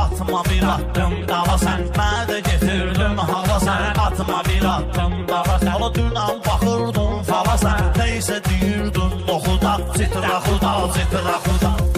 Atma bir attım dava sen Bana da getirdin hava qatdım davasan Onu dünən baxırdın falasan Neysə deyirdin oxuda Citra xuda, citra xuda